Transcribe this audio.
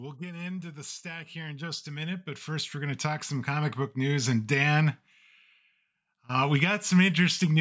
we'll get into the stack here in just a minute, but first we're going to talk some comic book news. And Dan, uh, we got some interesting